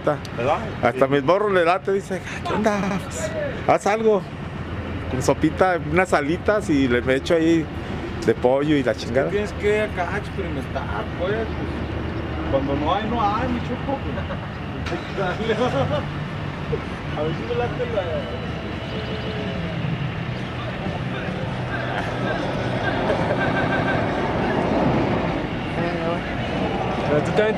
¿Verdad? Hasta mi mis morros le da, te dice, ah, ¿qué onda? haz algo. Con sopita, unas alitas y le me echo ahí de pollo y la chingada. Tienes que acá experimentar, pues. Cuando no hay, no hay, mucho choco. A ver si me la la... Pero tú también